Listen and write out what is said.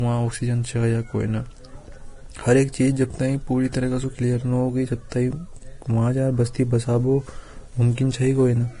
वो सीजन च या नि हे हर एक चीज जब तक ठीक तरीका सु व कर बस्ती बसाबओ मुमकिन च ही नहीं